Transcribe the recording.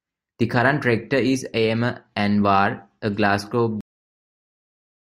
The current Rector is Aamer Anwar, a Glasgow-based, human